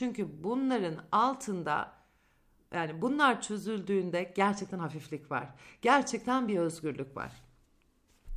Çünkü bunların altında yani bunlar çözüldüğünde gerçekten hafiflik var. Gerçekten bir özgürlük var.